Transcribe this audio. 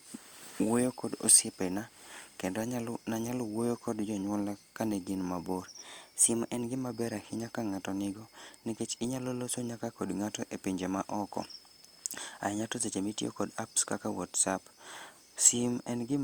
wuoyo kod osiepe na kendo anyalo ne anyalo wuoyo kod jonyuolna kaka ne gin ma bor. Simo en gi ma ber ahinya ka ng'ato ni go nikech inyalo nyaka loso gi ng'at man oko. Ahinya to seche mi itiyo gi apps kaka whatsapp. Sim en gi